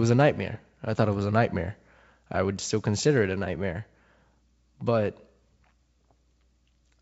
was a nightmare. I thought it was a nightmare. I would still consider it a nightmare. But